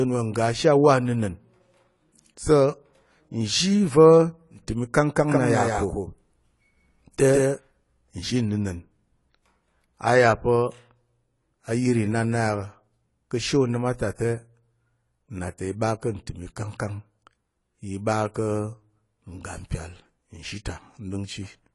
wo ka̱ ngga ashe awo anəna̱n. So nzhi va̱ ntəm ikangkang na yà ko te nzhi nnəna̱n. Ayà pa̱ ayər inan na yà ka̱she onəm a ta te, nna ta i ɓa ka̱ ntəm ikangkang. I ɓa ka̱ ngga mpyal nzhi ta n ɗəngchi